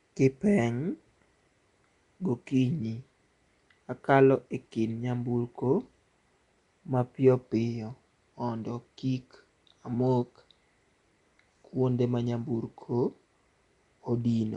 gi peng' gokinyi. Akalo ekind nyamburko mapiyo piyo mondo kik amok kuonde ma nyamburko odino